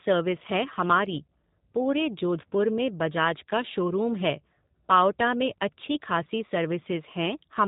service है हमारी, पूरे जोधपुर में बजाज का शोरूम है, पाओटा में अच्छी खासी सर्विसेज़ हैं